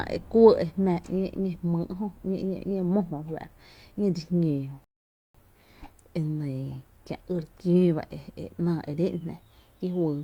e kuɇ e jmá ‘ñéé jmý’ jö o ñé mó jö re fáá’ra, ñéé dxi jñóo jö e nɇɇ kiä’ ý re kiöö ba e ‘náá e re éé’n e jö kí juyy